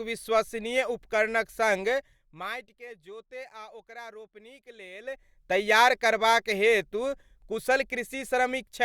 विश्वसनीय उपकरणक सङ्ग माटिकेँ जोतय आ ओकरा रोपनीक लेल तैयार करबाक हेतु कुशल कृषि श्रमिक